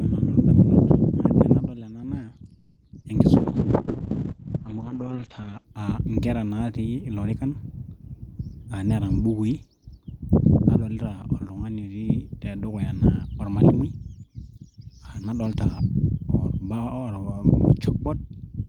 nalotu indamunot tenadol ena naa enkisuma amu kadolta inkera natii ilorikan neeta imbukui nadolita oltung'ani otii tedukuya naa ormalimui nadolita orbao or chalkboard